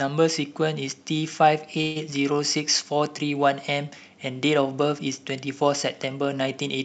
number sequence is T five eight zero six four three one M and date of birth is twenty four September nineteen eighty